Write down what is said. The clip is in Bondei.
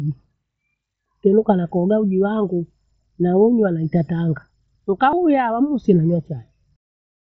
uji. Nikunuka nakologa uji wangu naunywa naita tanga. Ukauya wamu siliocha.